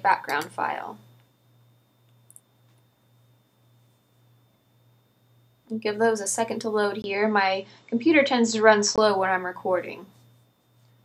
background file. Give those a second to load here. My computer tends to run slow when I'm recording.